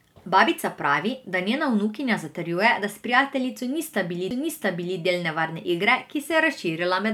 Babica pravi, da njena vnukinja zatrjuje, da s prijateljico nista bili del nevarne igre, ki se je razširila